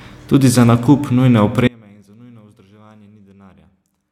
Tudi za nakup nujne opreme